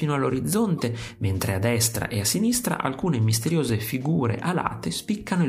fino all'orizzonte, mentre a destra e a sinistra alcune misteriose figure alate spiccano il